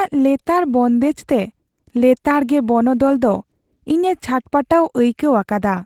ᱞᱮᱛᱟᱲ ᱵᱚᱱᱫᱮᱡᱽᱛᱮ ᱞᱮᱛᱟᱲ ᱜᱮ ᱵᱚᱱᱚᱫᱚᱞ ᱫᱚ ᱤᱧᱮ ᱪᱷᱟᱴᱯᱟᱹᱴᱟᱣ ᱟᱹᱭᱠᱟᱹᱣ ᱟᱠᱟᱫᱟ ᱾